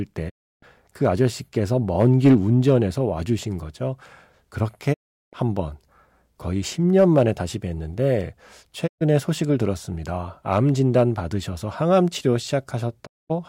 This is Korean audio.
때 그 아저씨께서 먼 길 운전해서 와주신 거죠. 그렇게 한번 거의 10년 만에 다시 뵀는데 최근에 소식을 들었습니다. 암 진단 받으셔서 항암 치료 시작하셨다고